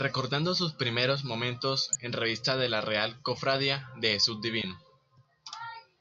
Recordando sus primeros momentos, en Revista de la Real cofradía de Jesús divino.